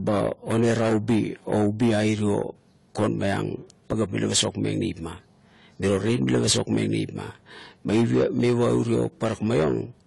uba oneraubi o ubi ai irio kon maiang mirio pagap mila pasokmeng neip ma, mirio teip mila pasokmeng neip ma meivo urio pasokmeng